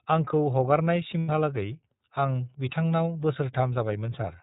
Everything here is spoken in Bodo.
आंखौ हगारनाय सिमहालागै आं बिथांनाव बोसोरथाम जाबायमोन सार